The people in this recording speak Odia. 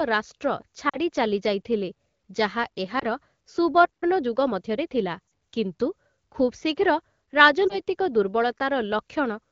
ରାଷ୍ଟ୍ର ଛାଡ଼ି ଚାଲିଯାଇଥିଲେ, ଯାହା ଏହାର ସୁବର୍ଣ୍ଣ ଯୁଗ ମଧ୍ୟରେ ଥିଲା, କିନ୍ତୁ ଖୁବ୍‌ ଶୀଘ୍ର ରାଜନୈତିକ ଦୁର୍ବଳତାର ଲକ୍ଷଣ